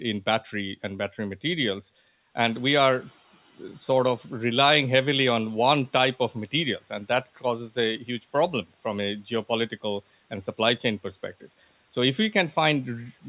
in battery and battery materials and we are sort of relying heavily on one type of materials, and that causes a huge problem from a geopolitical and supply chain perspective. So, if we can find,